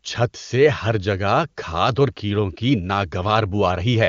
چھت سے ہر جگہ کھاد اور کیڑوں کی ناگوار بو آ رہی ہے۔